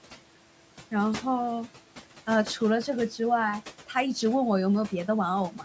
然后，呃，除了这个之外，他一直问我有没有别的玩偶嘛，